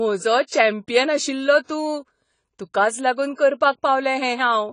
म्हजो चॅम्पियन आशिल्लो तूं! तुकाच लागून करपाक पावलें हें हांव.